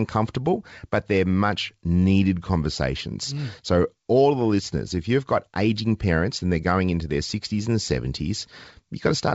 uncomfortable, but they're much needed conversations. Mm. So, all the listeners, if you've got aging parents and they're going into their 60s and 70s, you've got to start